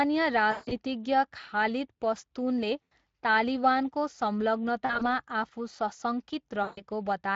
राजनीतिज्ञ खालिद पस्तुनले तालिवानको संलग्नतामा आफू सशङ्कित रहेको बताए।